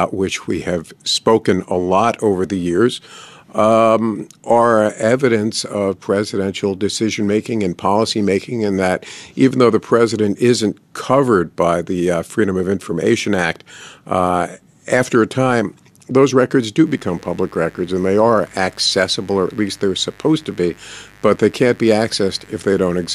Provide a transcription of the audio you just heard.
which we have spoken a lot lot over the years, um, are evidence of presidential decision making and policy making, and that even though the president isn't covered by the uh, Freedom of Information Act, uh, after a time, those records do become public records and they are accessible, or at least they're supposed to be, but they can't be accessed if they don't